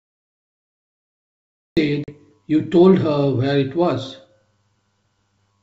said you told her where it was.